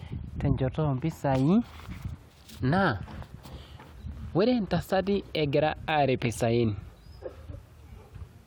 dupoto ompisai, naa ore ntasati egira aaripita saen,